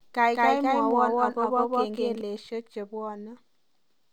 Gaigai mwowon agoba kengeleshek chebwane